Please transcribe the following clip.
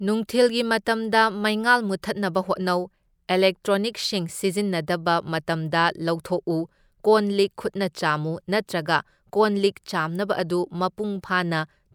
ꯅꯨꯡꯊꯤꯜꯒꯤ ꯃꯇꯝꯗ ꯃꯩꯉꯥꯜ ꯃꯨꯊꯠꯅꯕ ꯍꯣꯠꯅꯧ, ꯏꯂꯦꯛꯇ꯭ꯔꯣꯅꯤꯛꯁꯤꯡ ꯁꯤꯖꯤꯟꯅꯗꯕ ꯃꯇꯝꯗ ꯂꯧꯊꯣꯛꯎ, ꯀꯣꯟ ꯂꯤꯛ ꯈꯨꯠꯅ ꯆꯥꯝꯃꯨ ꯅꯠꯇ꯭ꯔꯒ ꯀꯣꯟ ꯂꯤꯛ ꯆꯥꯝꯅꯕ ꯑꯗꯨ ꯃꯄꯨꯡꯐꯥꯅ